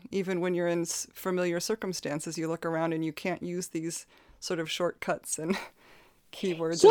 even when you're in familiar circumstances you look around and you can't use these sort of shortcuts and keywords yeah.